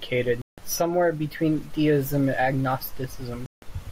complicated-somewhere between deism and agnosticism.